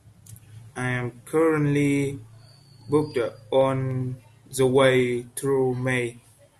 I'm currently booked all the way through May.